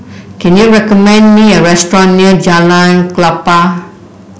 can you recommend me a restaurant near Jalan Klapa